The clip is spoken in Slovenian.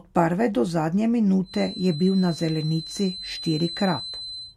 Od prve do zadnje minute je bil na zelenici štirikrat.